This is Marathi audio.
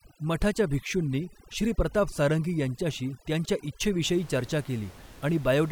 मठाच्या भिक्षूंनी श्री प्रताप सारंगी यांच्याशी त्यांच्या इच्छेविषयी चर्चा केली आणि